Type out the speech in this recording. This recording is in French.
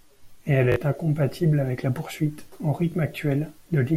Et elle est incompatible avec la poursuite, au rythme actuel, de